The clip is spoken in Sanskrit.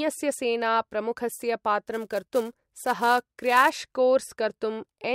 अन्यस्य सेना प्रमुखस्य पात्रं कर्तुं, सः क्र्याश् कोर्स कर्तुं